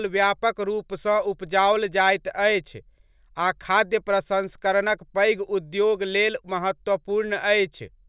व्यापक रूपसँ उपजाओल जाइत अछि आ खाद्य प्रसन्स्करणक पैघ उद्योग लेल महत्त्वपूर्ण अछि।